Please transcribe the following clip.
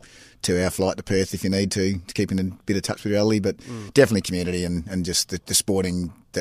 two-hour flight to Perth if you need to to keep in a bit of touch with reality. But mm. definitely community and and just the, the sporting that